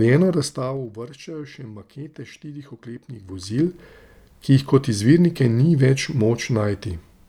razstavo uvrščajo še makete štirih oklepnih vozil, ki jih kot izvirnike ni več moč najti.